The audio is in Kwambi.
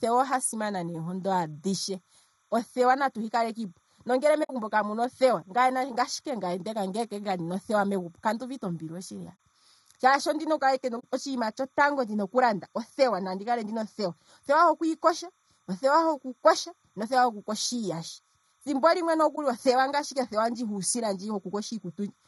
oha simana neenkondo adhishe, othewa natu hi kalekiipo, nongeenge megumbo kamuna othewa, ngaashi ike nagye megumbo nge kamuna othewa kanduuvite ike ombili otshili aye, shaashi ondina oku kala ike, otshiima tshotango ndina oku landa, othewa, nandi kale ndina othewa, othewa ho kwiikosha, othewa hoku kosha, nothewa hoku kosha iiyasha, thimbo limwe ngaashi ike othewa ndjino huusila hoku kosha iikutu ndji